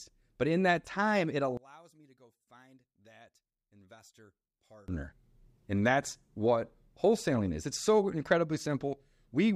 But in that time, it allows me to go find that investor partner. And that's what wholesaling is. It's so incredibly simple. We